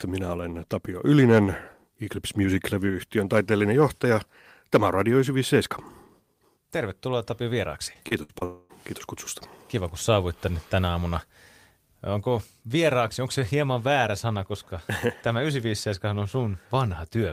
minä olen Tapio Ylinen, Eclipse Music-levyyhtiön taiteellinen johtaja. Tämä on Radio 97. Tervetuloa Tapio vieraaksi. Kiitos paljon, kiitos kutsusta. Kiva kun saavuit tänne tänä aamuna. Onko vieraaksi, onko se hieman väärä sana, koska tämä 957 on sun vanha